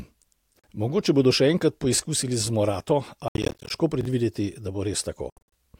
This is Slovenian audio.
Mogoče bodo še enkrat poizkusili z Morato, a je težko predvideti, da bo res tako.